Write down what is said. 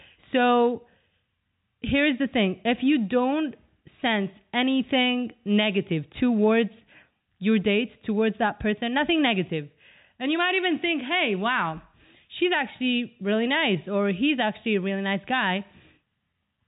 So, here's the thing if you don't sense anything negative towards your date, towards that person, nothing negative, and you might even think, hey, wow, she's actually really nice or he's actually a really nice guy,